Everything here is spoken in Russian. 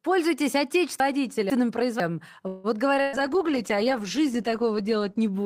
пользуйтесь отечественным производителем. Вот говорят, загуглите, а я в жизни такого делать не буду.